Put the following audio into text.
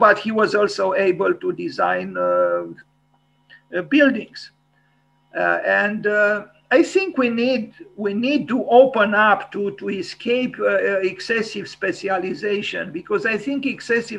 but he was also able to design uh, uh, buildings. Uh, and uh, I think we need we need to open up to to escape uh, uh, excessive specialization because I think excessive